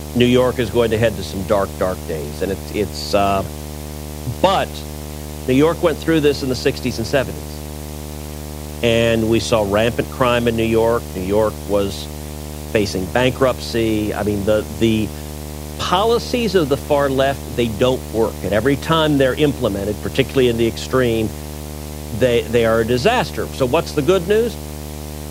New York is going to head to some dark, dark days, and it's it's. Uh, yeah. But New York went through this in the 60s and 70s. And we saw rampant crime in New York. New York was facing bankruptcy. I mean, the, the policies of the far left, they don't work. And every time they're implemented, particularly in the extreme, they, they are a disaster. So, what's the good news?